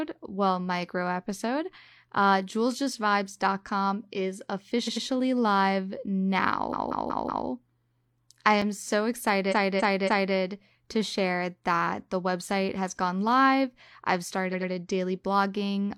well, micro episode. Uh, JulesJustVibes.com is officially live now. I am so excited to share that the website has gone live. I've started daily blogging